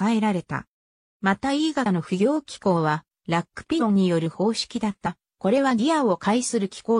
えられた。また E 型の不要機構は、ラックピオンによる方式だっが、これはギアを介する機構